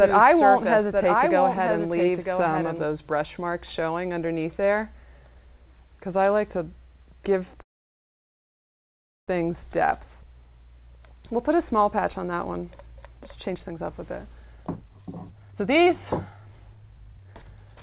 smooth surface that I won't hesitate to go ahead and leave some of those brush marks showing underneath there because I like to give things depth. We'll put a small patch on that one, just change things up a bit. So these